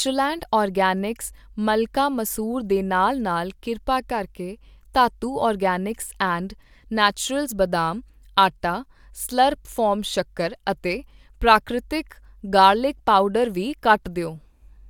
Natureland organics ਮਲਕਾ ਮਸੂਰ ਦੇ ਨਾਲ-ਨਾਲ ਕਿਰਪਾ ਕਰਕੇ ਧਾਤੂ ਔਰਗੈਨਿਕਸ ਐਂਡ ਨੇਟੁਰੇਲਸ ਬਦਾਮ, ਆਟਾ, ਸਲੁਰੱਪ ਫਾਰਮ ਸ਼ੱਕਰ ਅਤੇ ਪ੍ਰਾਕ੍ਰਿਤਿਕ ਗਾਰਲਿਕ ਪਾਊਡਰ ਵੀ ਕੱਟ ਦਿਓ